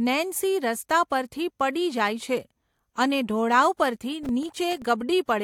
Nancy રસ્તા પરથી પડી જાય છે અને ઢોળાવ પરથી નીચે ગબડી પડે